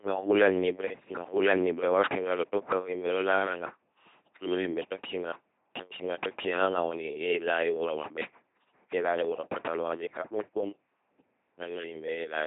nga hulan nyiɓre nga hulan nyiɓre warti ngaɗo tokka himɓe ɗo laara nga nonno himɓe tokki nga tokki ha nga woni yehi laari wuro maɓɓe yahi laaru wuro patalwaji ka ɗuɗɗum.